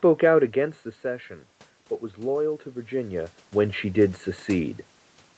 spoke out against secession, but was loyal to Virginia when she did secede.